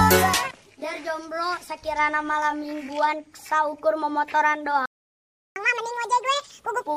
bro sekiranya malam mingguan saukur memotoran doang mah mending ngojek gue pugu-pugu